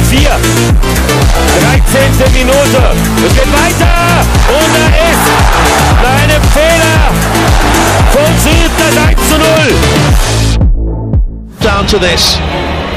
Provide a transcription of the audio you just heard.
4. 13. Minute. Es geht weiter. Und da ist ein Fehler. down to this.